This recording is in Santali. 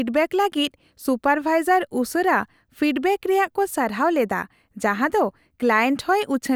ᱯᱷᱤᱰᱵᱮᱠ ᱞᱟᱹᱜᱤᱫ ᱥᱩᱯᱟᱨᱵᱷᱟᱭᱡᱟᱨ ᱩᱥᱟᱹᱨᱟ ᱯᱷᱤᱰᱵᱮᱠ ᱨᱮᱭᱟᱜ ᱠᱚ ᱥᱟᱨᱦᱟᱣ ᱞᱮᱫᱟ ᱡᱟᱸᱦᱟᱫᱚ ᱠᱞᱟᱭᱮᱱᱴ ᱦᱚᱸᱭ ᱩᱪᱷᱟᱹᱱ